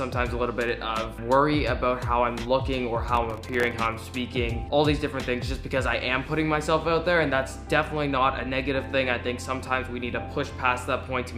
sometimes a little bit of worry about how I'm looking or how I'm appearing, how I'm speaking, all these different things just because I am putting myself out there and that's definitely not a negative thing. I think sometimes we need to push past that point to